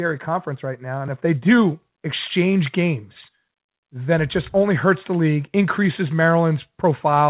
conference right now. And if they do exchange games, then it just only hurts the league, increases Maryland's profile,